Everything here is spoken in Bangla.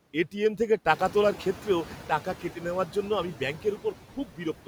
এটিএম থেকে টাকা তোলার ক্ষেত্রেও টাকা কেটে নেওয়ার জন্য আমি ব্যাঙ্কের ওপর খুব বিরক্ত